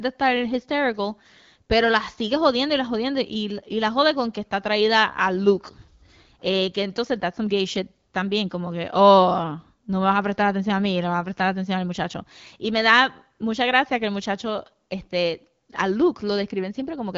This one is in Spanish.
de estar hysterical. Pero la sigue jodiendo y la jodiendo y, y la jode con que está traída a Luke. Eh, que entonces that's some gay shit también. Como que, oh, no me vas a prestar atención a mí, no vas a prestar atención al muchacho. Y me da mucha gracia que el muchacho este, a Luke lo describen siempre como